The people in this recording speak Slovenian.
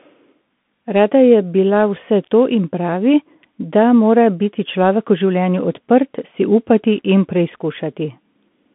Rada je bila vse to in pravi, da mora biti človek v življenju odprt, si upati in preizkušati.